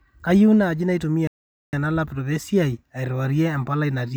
kayieu naaji naitumia ena laptop esiai airiwarie empalai natii